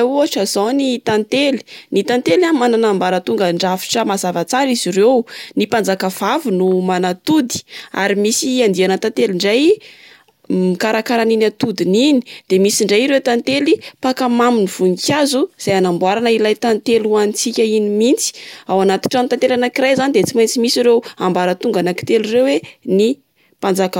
ohatra zao ny tantely. Ny tantely a,manana ambaratongan-drafitra mazava tsara izy ireo. Ny mpanjakavavy no manatody ary misy andiana tantely ndray m- mikarakara an'iny atodiny iny. De misy ndray ireo tantely, mpaka mamin'ny vonikazo, izay anamboarana ilay tantely ohanintsika iny mihitsy. Ao anaty tranotantely anankiray zany de tsy maintsy misy ireo ambaratonga anaky telo ireo hoe: ny mpanjaka